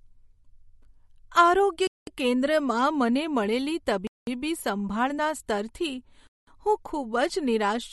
આરોગ્ય કેન્દ્રમાં મને મળેલી તબીબી સંભાળના સ્તરથી હું ખૂબ જ નિરાશ